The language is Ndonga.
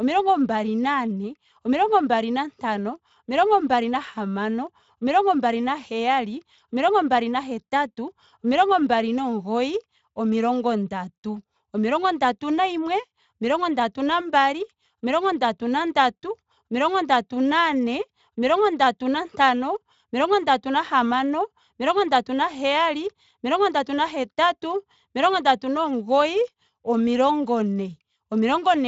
omilongo mbali nane. omilongo mbali nantano. omilongombali nahamano. omilongo mbali naheyali. omilongo mbali na hetatu. omilongo mbali nomugoyi. omilongo ndatu. omilongo ndatu nayimwe. omilongo ndatu nambali. omilongo ndatu na ndatu. omilongo ndatu na ne. omilongo ndatu nantano. omilongo ndatu nahamano. omilongo ndatu na hetatu. omilongo ndatu nomugoyi. omilongo ne. omilongo ne